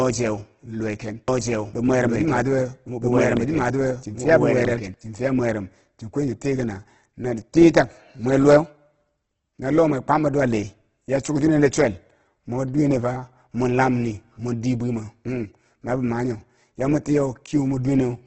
lo chew lowe ken be mwarom bo chi matiwe ye be mwaroreken chifiya be weren chi fiya mwarom chi kwon chi tii ki na tii tak mwaluweu nalo mwe kwambo duwaldi ya chukchinende chwel, moki duwene fa molam nii mo dii bwimeu huh mabo manyo yamo tiyeu kiyeu wo duweneu